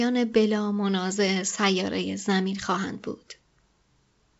بلا منازع سیاره زمین خواهند بود.